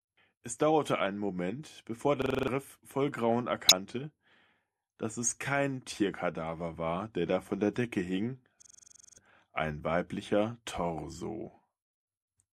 Es dauerte einen Moment, bevor der Sheriff voll Grauen erkannte, dass es kein Tierkadaver war, der da von der Decke hing, ein weiblicher Torso